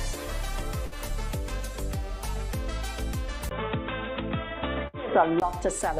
There's a lot to